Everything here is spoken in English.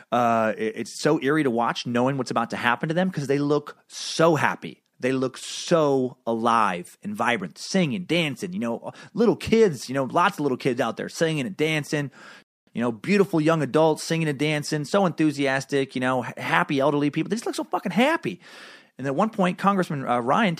Uh, it, it's so eerie to watch knowing what's about to happen to them because they look so happy they look so alive and vibrant, singing, dancing, you know, little kids, you know, lots of little kids out there singing and dancing, you know, beautiful young adults singing and dancing, so enthusiastic, you know, happy elderly people. They just look so fucking happy. And at one point, Congressman uh, Ryan